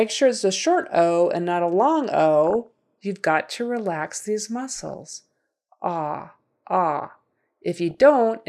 sure it's a short O and not a long O, you've got to relax these muscles. Ah, ah. If you don't,